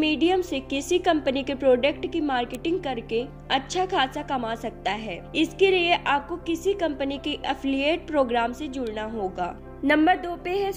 medium से किसी company के प्रोडक्ट की मार्केटिंग करके अच्छा खासा कमा सकता है इसके लिए आपको किसी कंपनी के अफिलियट प्रोग्राम से जुड़ना होगा नंबर दो पे है